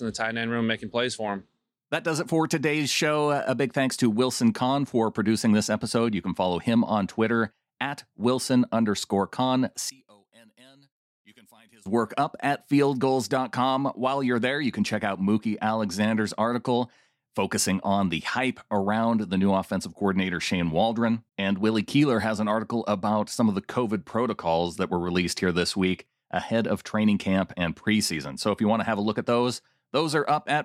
in the tight end room making plays for him. That does it for today's show. A big thanks to Wilson Conn for producing this episode. You can follow him on Twitter at Wilson underscore Conn, C O N N. You can find his work up at fieldgulls.com. While you're there, you can check out Mookie Alexander's article focusing on the hype around the new offensive coordinator Shane Waldron. And Willie Keeler has an article about some of the COVID protocols that were released here this week ahead of training camp and preseason. So if you want to have a look at those, those are up at